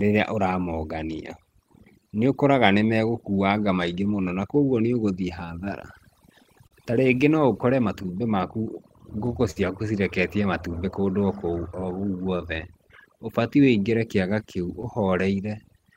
rĩrĩa ũramongania nĩũkoraga nĩmegũkuanga maingĩ mũno na kwoguo nĩũgũthiĩ hathara, tarĩngĩ noũkore matumbĩ maku ngũkũ ciaku cireketie matumbĩ kũndũ kũu o guothe ũbatie wĩingĩre kĩaga kĩu ũhoreire